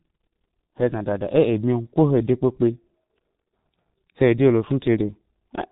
he ʻzna dada é ebmyio, ko he ede kpekpe, he ede è lo snu tere, ah